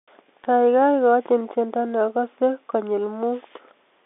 Gaigai igochii tyendo neogase kogelik muut